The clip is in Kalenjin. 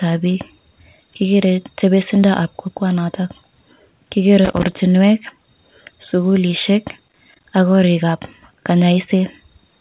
biik, kigere tebisindab kokwonotok, kigeree ortinwek sugulisiek ak korik ab kanyoiset.